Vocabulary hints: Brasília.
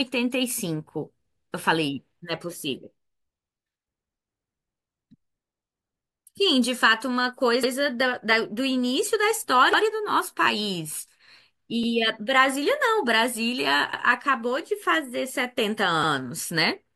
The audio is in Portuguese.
oitenta e cinco Eu falei, não é possível. Sim, de fato, uma coisa da- da- do início da história do nosso país. E a Brasília não, Brasília acabou de fazer 70 anos, né?